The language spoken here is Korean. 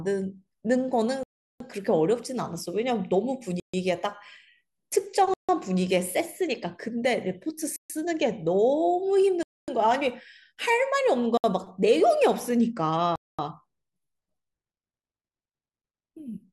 만드는 거는 그렇게 어렵진 않았어. 왜냐면 너무 분위기에 딱 특정한 분위기에 셌으니까. 근데 레포트 쓰는 게 너무 힘든 거야. 아니, 할 말이 없는 거야. 막 내용이 없으니까. 음.